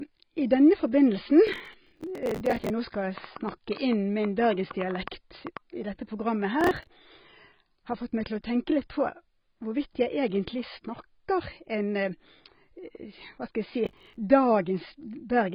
I denne forbindelsen, det at jeg nå skal snakke inn min bergensdialekt i dette programmet her, har fått meg til å tenke litt på hvorvidt jeg egentlig snakker en, ja, hva skal jeg si, dagens